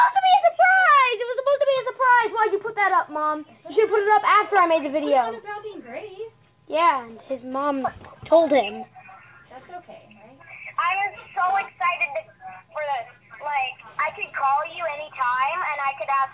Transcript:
to be a surprise. It was supposed to be a surprise. Why'd you put that up, Mom? You should have put it up after I made the video. about being Grace? Yeah, and his mom told him. That's okay, right? I am so excited for this. Like, I could call you anytime, and I could ask,